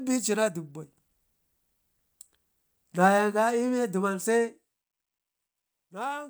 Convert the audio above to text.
ben cina dim ba nayanga l'miya duman sai nangwe